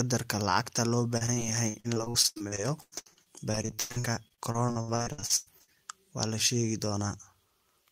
Qadarka lacagta loo baahan yahay in lagu sameeyo baaritaanka coronavirus waa la sheegi doonaa.